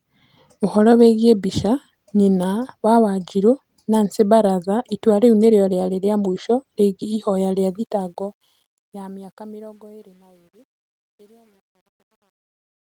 Ũhoro wĩgiĩ mbica, Nyina, wa wanjiru ,nancy baraza Itua rĩu nĩrĩo rĩarĩ rĩa mũico rĩgiĩ ihoya rĩa thitango ya mĩaka mĩrongo ĩĩrĩ na ĩĩrĩ, rĩrĩa rĩatwarirũo igootiinĩ mweri ũcio